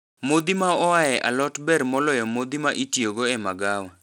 Modhi ma oae alot ber moloyo modhi ma itiogo e magawa.